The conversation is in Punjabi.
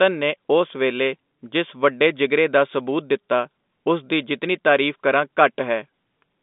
ਨੇ ਉਸ ਵੇਲੇ ਜਿਸ ਵੱਡੇ ਜਿਗਰੇ ਦਾ ਸਬੂਤ ਦਿੱਤਾ, ਉਸ ਦੀ ਜਿਤਨੀ ਤਾਰੀਫ ਕਰਾਂ ਘੱਟ ਹੈ.